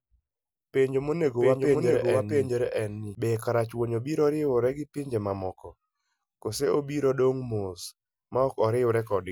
Penjo monego wapenjre en ni: Be karachuonyo biro riwore gi pinje mamoko, koso obiro dong' mos maok oriwore kodgi?